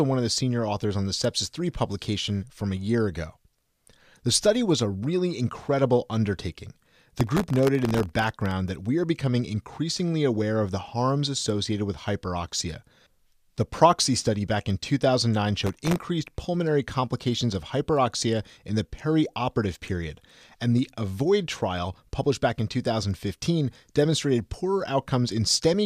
one of the senior authors on the Sepsis 3 publication from a year ago. The study was a really incredible undertaking. The group noted in their background that we are becoming increasingly aware of the harms associated with hyperoxia, the PROXI study back in 2009 showed increased pulmonary complications of hyperoxia in the perioperative period, and the AVOID trial, published back in 2015, demonstrated poorer outcomes in STEMI